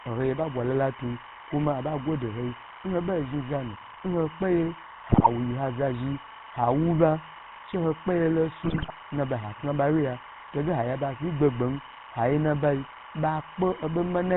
ohoye ba ɓwalalatu kuma aba gwode hoi nhobo zhi zanu nwokpe ye hayi ba zhi hawuba she ho kpeyelo sun ha ba ha kna ba wye ya to ha ya ba fi ngbe gben haye nabayi hakpe obo maneyi